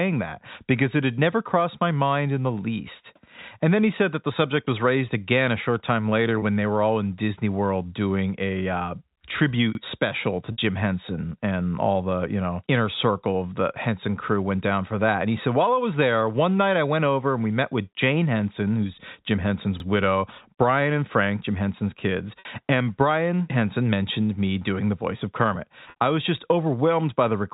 that because it had never crossed my mind in the least. And then he said that the subject was raised again a short time later when they were all in Disney World doing a uh, tribute special to Jim Henson and all the, you know, inner circle of the Henson crew went down for that. And he said, while I was there, one night I went over and we met with Jane Henson, who's Jim Henson's widow, Brian and Frank, Jim Henson's kids, and Brian Henson mentioned me doing the voice of Kermit. I was just overwhelmed by the